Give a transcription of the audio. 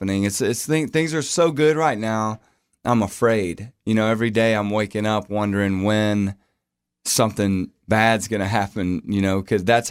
It's it's th- things are so good right now I'm afraid. You know, every day I'm waking up wondering when something bad's going to happen, you know, cuz that's